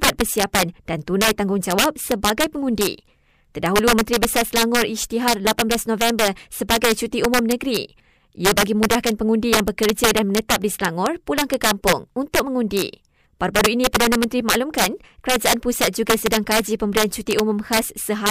buat persiapan dan tunai tanggungjawab sebagai pengundi. Terdahulu Menteri Besar Selangor isytihar 18 November sebagai cuti umum negeri. Ia bagi mudahkan pengundi yang bekerja dan menetap di Selangor pulang ke kampung untuk mengundi. Baru-baru ini Perdana Menteri maklumkan kerajaan pusat juga sedang kaji pemberian cuti umum khas sehari